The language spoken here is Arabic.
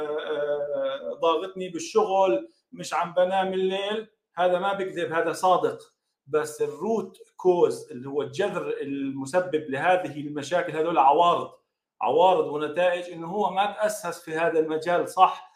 آه، ضاغطني بالشغل مش عم بنام الليل هذا ما بكذب هذا صادق بس الروت كوز اللي هو الجذر المسبب لهذه المشاكل هذول عوارض عوارض ونتائج انه هو ما تاسس في هذا المجال صح